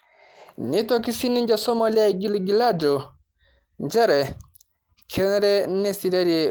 Neitoki sininje Somalia aigilgilaajo njere kenare nisiririari